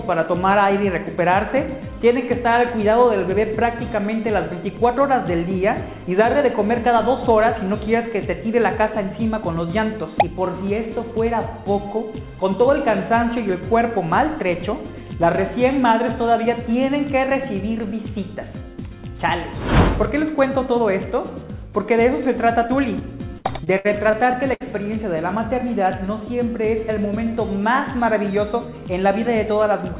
para tomar aire y recuperarse tienen que estar al cuidado del bebé prácticamente las 24 horas del día y darle de comer cada dos horas si no quieres que te tire la casa encima con los llantos. Y por si esto fuera poco, con todo el cansancio y el cuerpo maltrecho, las recién madres todavía tienen que recibir visitas. Chale. ¿Por qué les cuento todo esto? Porque de eso se trata Tuli, de retratar que la experiencia de la maternidad no siempre es el momento más maravilloso en la vida de todas las